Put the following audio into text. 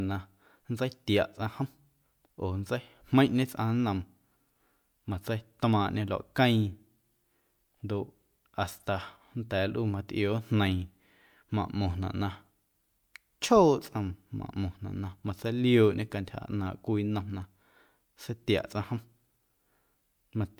na nntseitiaꞌ tsꞌaⁿ jom, oo nntseijmeiⁿꞌñe tsꞌaⁿ nnoom matseitmaaⁿꞌñê luaꞌqueeⁿ ndoꞌ hasta nnda̱a̱ nlꞌuu matꞌioojneiiⁿ maꞌmo̱ⁿꞌnaꞌ na chjooꞌ tsꞌom, maꞌmo̱ⁿnaꞌ matseiliooꞌñe cantyja ꞌnaaⁿꞌ cwii nnom na seitiaꞌ tsꞌaⁿ jom. Mati